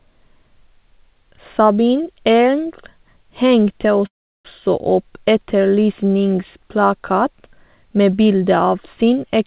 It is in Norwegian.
Sabine Engl hengte også opp etterlysningsplakat med bilde av sin